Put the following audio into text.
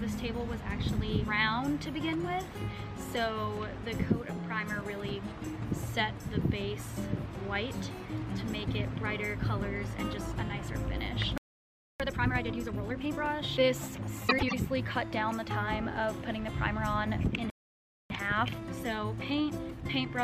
this table was actually round to begin with, so the coat of primer really set the base white to make it brighter colors and just a nicer finish. For the primer, I did use a roller paintbrush. This seriously cut down the time of putting the primer on in half. So paint, paint